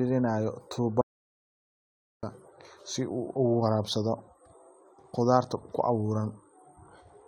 xiriirinayo tuubada si uu u waraabsado khudaarta kuu abuuran